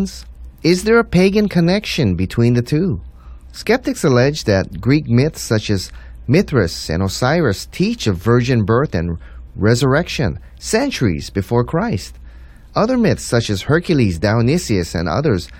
Is there a pagan connection between the two? Skeptics allege that Greek myths such as Mithras and Osiris teach of virgin birth and resurrection centuries before Christ. Other myths such as Hercules, Dionysius, and others